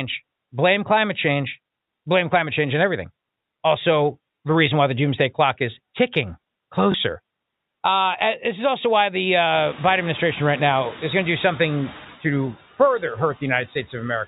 change. Blame climate change. Blame climate change and everything. Also, the reason why the doomsday clock is ticking closer uh, this is also why the uh, Biden administration right now is going to do something to further hurt the United States of America.